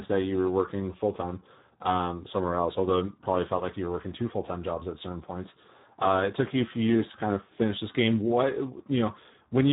that you were working full time um, somewhere else. Although it probably felt like you were working two full time jobs at certain points. Uh, it took you a few years to kind of finish this game. What you know when you